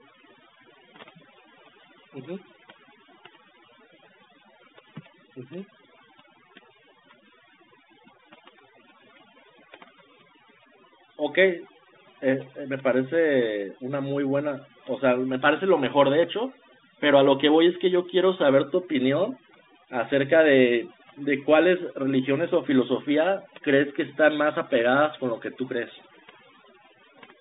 Ujú, ujú. Ok, eh, eh, me parece una muy buena, o sea, me parece lo mejor de hecho, pero a lo que voy es que yo quiero saber tu opinión acerca de, de cuáles religiones o filosofía crees que están más apegadas con lo que tú crees.